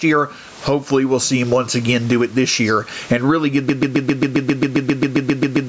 year. Hopefully, we'll see him once again do it this year and really give the